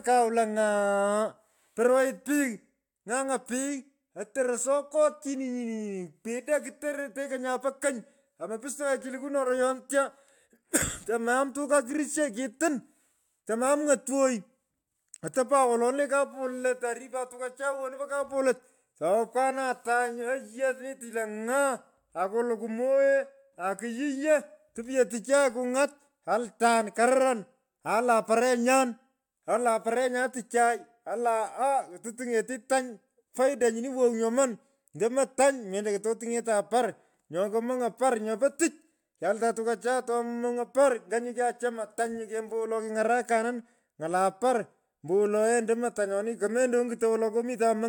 kau lo ng’aa. poiroit pegh. ng’ang’a pegh otoron sokot chininy. ninyini. peghda kutoroy teko nya po kony. aa mopusto nye chi lukwo noyoron tyaa. tomoam tuka krisho kitton. tomoaam ng’otwoy; otopan woloni le kupolot. aaripan tukachan wowoni po kapolot. Tupkwna atai ye nyuu yiyoo anii tich lo ng’aa aku lukwugh moghee akiyiyoo tichai kungat. tipyo tuchai kuny’ot ayaltan karriran aa yala parenyan. Alaah parenyan tichai ala aa yala parenyan. Alaan parenyan tichai ala aa kutu tiny’eti tany faida nyino wow nyaman. ndomo tany endo kototiny’etan parr. myo kyomony’on parr nyopo tich. Kyaltan tukachan to miny’on parr. nganyi kiachuma tany nyu ken ombowolo kiny’arakanin ng’ala parr. ombowolo yee ndomo tanyoni komendo onyuton wolo komita